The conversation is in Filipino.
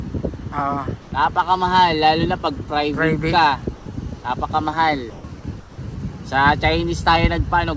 Oo. Ah. Napakamahal, lalo na pag private, private. ka. Napakamahal. Sa Chinese tayo nagpaano,